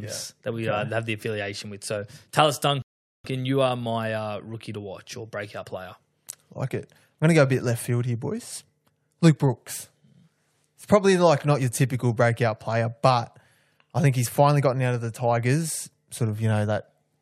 teams yeah. that we uh, have the affiliation with. So, Tallis Duncan, you are my uh, rookie to watch or breakout player. Like it. I'm going to go a bit left field here, boys. Luke Brooks. It's probably like not your typical breakout player, but I think he's finally gotten out of the Tigers, sort of, you know, that